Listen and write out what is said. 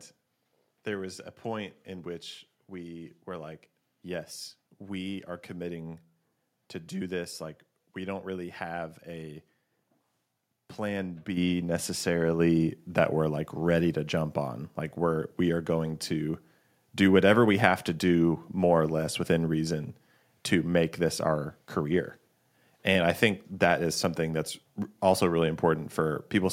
there was a point in which we were like, yes, we are committing to do this. Like we don't really have a plan B necessarily that we're like ready to jump on. Like we're we are going to do whatever we have to do more or less within reason to make this our career. And I think that is something that's also really important for people